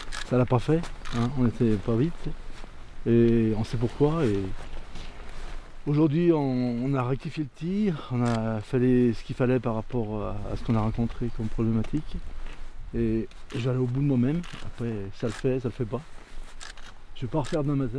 Ça l'a pas fait, hein, on n'était pas vite. Et on sait pourquoi. Et Aujourd'hui, on, a rectifié le tir, on a fait ce qu'il fallait par rapport euh, à, ce qu'on a rencontré comme problématique. Et j'allais au bout de moi-même. Après, ça le fait, ça le fait pas. Je vais pas refaire demain matin.